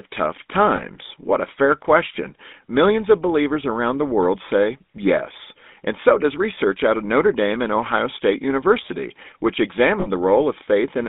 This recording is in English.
tough times? What a fair question. Millions of believers around the world say yes. And so does research out of Notre Dame and Ohio State University, which examined the role of faith in